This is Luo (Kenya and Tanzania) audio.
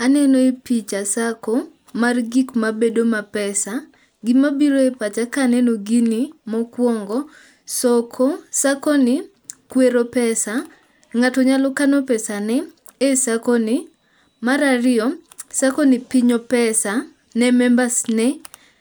Aneno e picha SACCO mar gikmabedo ma pesa. Gimabiroe pacha kaneno gini mokuongo SACCO ni kwero pesa.Ng'ato nyalo kano pesane e SACCO ni. Mar ariyo SACCO ni pinyo pesa ne members ne